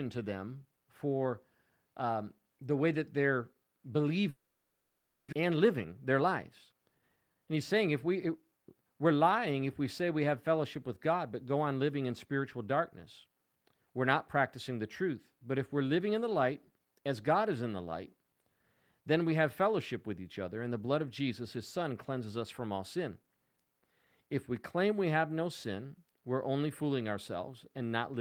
to them for um, the way that they're believing and living their lives. And he's saying if we we're lying if we say we have fellowship with God but go on living in spiritual darkness. We're not practicing the truth. But if we're living in the light, as God is in the light, then we have fellowship with each other, and the blood of Jesus, his Son, cleanses us from all sin. If we claim we have no sin, we're only fooling ourselves and not